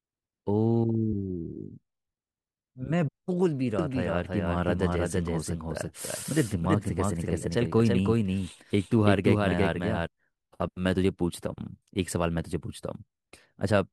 ओ मैं बोल भी रहा था यार कि महाराजा जयसिंह हो सकता है मेरे दिमाग से कैसे निकल गया चल कोई नहीं एक तू हार गया एक मैं हार गया अब मैं तुझे पूछता हूँ एक सवाल मैं तुझे पूछता हूँ अच्छा